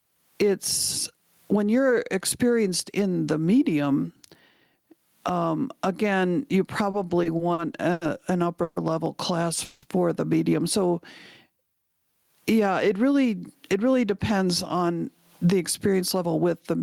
it's when you're experienced in the medium, um, again, you probably want a, an upper level class for the medium. So, yeah, it really it really depends on the experience level with the